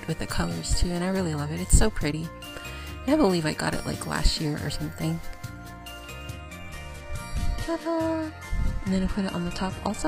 with the colors too, and I really love it. It's so pretty. I believe I got it like last year or something. Ta-da! And then I put it on the top also.